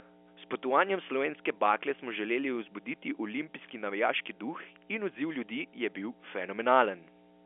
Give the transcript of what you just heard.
"S potovanjem slovenske bakle smo želeli vzbuditi olimpijski navijaški duh in odziv ljudi je bil fenomenalen.